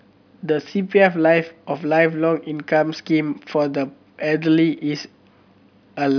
the C P F Life of Lifelong Income Scheme for the Elderly is a